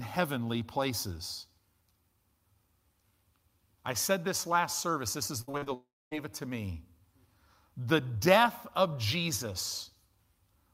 heavenly places I said this last service. This is the way the gave it to me. The death of Jesus